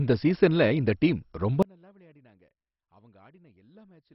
இந்த சீசன்ல இந்த டீம் ரொம்ப